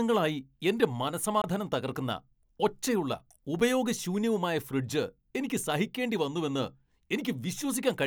ദിവസങ്ങളായി എന്റെ മനസ്സമാധാനം തകർക്കുന്ന, ഒച്ചയുള്ള, ഉപയോഗശൂന്യവുമായ ഫ്രിഡ്ജ് എനിക്ക് സഹിക്കേണ്ടിവന്നുവെന്ന് എനിക്ക് വിശ്വസിക്കാൻ